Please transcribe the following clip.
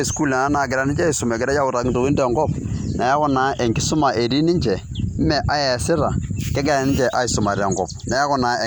esukuul nena naagira ninche aaisuma egirai aautaki intokitin tenkop, neaku naa enkisuma etii ninche, mee ai eesita, kegira ninche aaisuma tenkop. Neeku naa